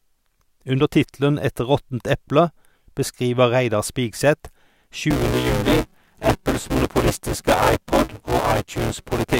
Under tittelen "Et råttent eple" beskriver Reidar Spigseth 7. juli Apples monopolistiske iPod- og iTunes-politikk.